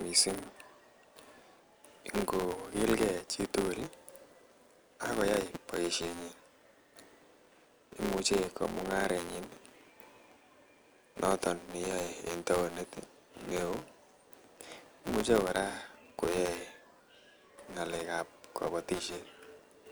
missing ngokilgee chitukul lii ak koyai boishenyin imuche komungarenyin noto neyoe en townit neo imuche Koraa koyoe ngalekab kobotishet.